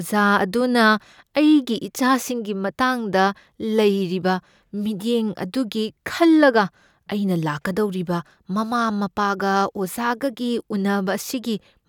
ꯑꯣꯖꯥ ꯑꯗꯨꯅ ꯑꯩꯒꯤ ꯏꯆꯥꯒꯤ ꯃꯇꯥꯡꯗ ꯂꯩꯔꯤꯕ ꯃꯤꯠꯌꯦꯡ ꯑꯗꯨꯒꯤ ꯈꯜꯂꯒ ꯑꯩꯅ ꯂꯥꯛꯀꯗꯧꯔꯤꯕ ꯃꯃꯥ ꯃꯄꯥꯒ ꯑꯣꯖꯥꯒꯒꯤ ꯎꯟꯅꯕ ꯑꯁꯤꯒꯤ